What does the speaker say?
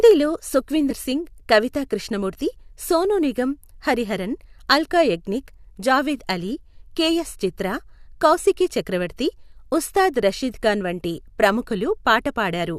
హిందీలో Sukhwinder Singh, Kavita Krishnamurthy, Sonu Nigam, Hariharan, Alka Yagnik, Javed Ali, KS Chitra, Kaushiki Chakraborty, Ustad Rashid Khan వంటి ప్రముఖులు పాట పాడారు.